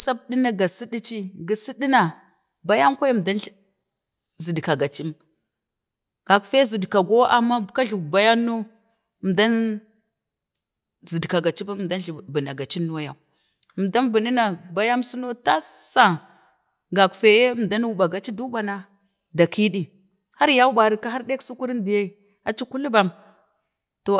sapdi na ga siɗici, gi siɗi na bayan kwaya əmdan, zidkagacin, gaffee zidka go amma kajluwak bayan no əmdan zibka gaci man, əmdan bunagacin ənno yay əmdan, bunacin bayan cino tassa, gaffee əmdan nu ɓagaci duu ɓa na, da kidi har yau bari ka har ɗak sukurin diye aci kulum bem, to